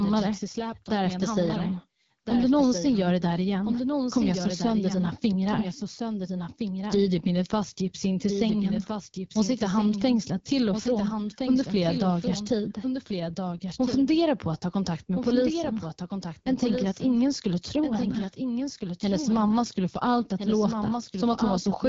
Gypsys laptop med en hammare. Därefter säger hon, om du någonsin gör det där igen kommer jag slå sönder dina fingrar. Didi binder fast Gypsy in till sängen. Hon sitter handfängslad till och från under flera dagars tid. Hon funderar på att ta kontakt med polisen, men tänker att ingen skulle tro henne. Hennes mamma skulle få allt att